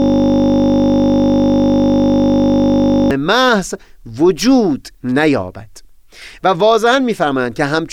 محض وجود نیابد و واضحا میفرمایند که همچو